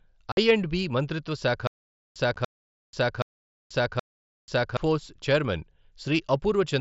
I and B మంత్రిత్వ శాఖ task force chairman Shri అపూర్వ